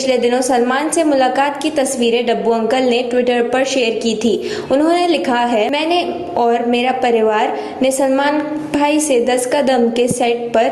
पिछले दिनों सलमान से मुलाकात की तस्वीरें डब्बू अंकल ने ट्विटर पर शेयर की थी उन्होंने लिखा है मैंने और मेरा परिवार ने सलमान भाई से दस कदम के सेट पर